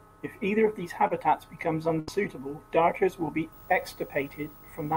If either of these habitats becomes unsuitable, darters will be extirpated from that